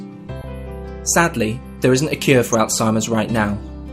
Sadly, there isn't a cure for Alzheimer's right now,